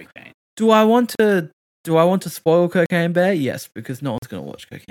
cocaine? Do I want to do I want to spoil Cocaine Bear? Yes, because no one's going to watch Cocaine